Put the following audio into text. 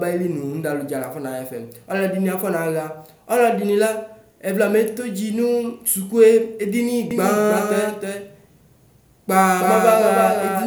ayili nu nudu aludza lafɔ naxa ɛfɛ, ɔladini afɔnaxa, ɔladini la ɛvlamɛ etodzi nu sukue edini gbatɔɛ, kpa mabaxa edini